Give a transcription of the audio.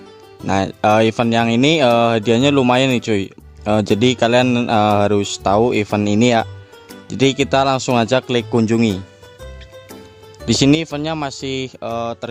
Nah uh, event yang ini uh, hadiahnya lumayan nih cuy. Uh, jadi kalian uh, harus tahu event ini ya. Jadi kita langsung aja klik kunjungi. Di sini eventnya masih uh,